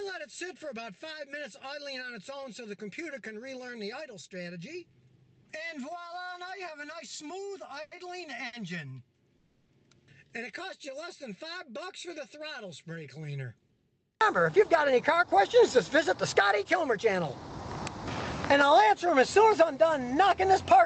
let it sit for about five minutes idling on its own so the computer can relearn the idle strategy. And voila, now you have a nice smooth idling engine. And it costs you less than five bucks for the throttle spray cleaner. Remember, if you've got any car questions, just visit the Scotty Kilmer channel. And I'll answer them as soon as I'm done knocking this parking